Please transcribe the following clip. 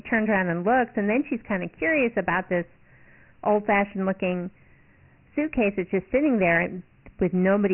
turns around and looks, and then she's kind of curious about this old fashioned looking suitcase that's just sitting there with nobody